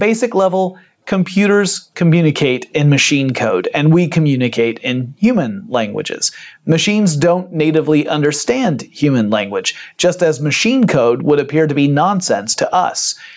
basic level, Computers communicate in machine code, and we communicate in human languages. Machines don't natively understand human language, just as machine code would appear to be nonsense to us.